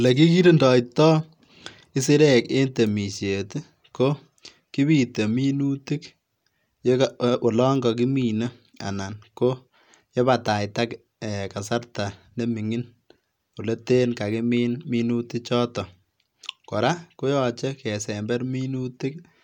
Olekigirindoito isirek en temisiet ii ko kipite minutik olon kokimine minutik ana koyepataita kasarta neming'in oleten kakimin minutichoto, kora koyoche kesember minutik